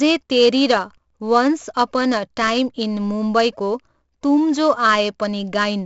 तेरी' र once upon a time in मुम्बईको 'तुम जो आए' पनि गाइन्।